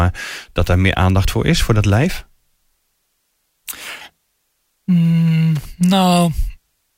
maar dat daar meer aandacht voor is, voor dat lijf? Mm, nou,